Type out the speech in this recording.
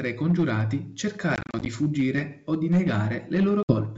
tra i congiurati cercarono di fuggire o di negare le loro colpe.